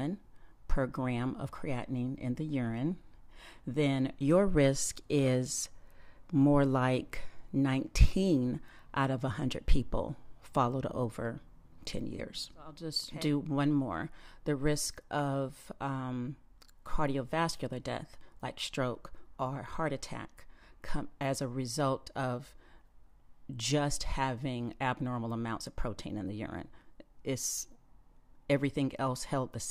per gram of creatinine in the urine, then your risk is more like 19 out of 100 people followed over 10 years. I'll just okay. do one more. The risk of um, cardiovascular death, like stroke or heart attack, come as a result of just having abnormal amounts of protein in the urine. It's everything else held the